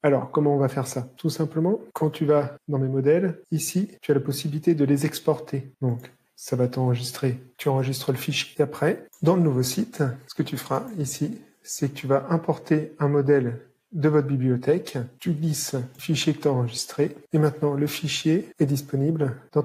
Alors, comment on va faire ça Tout simplement, quand tu vas dans mes modèles, ici, tu as la possibilité de les exporter. Donc, ça va t'enregistrer. Tu enregistres le fichier après. Dans le nouveau site, ce que tu feras ici, c'est que tu vas importer un modèle de votre bibliothèque, tu glisses fichier que tu as enregistré, et maintenant le fichier est disponible dans,